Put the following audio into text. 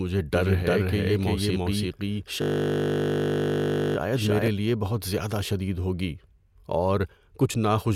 مجھے ڈر ہے کہ یہ موسیقی شاید میرے لیے بہت زیادہ شدید ہوگی اور کچھ ناخوشگوار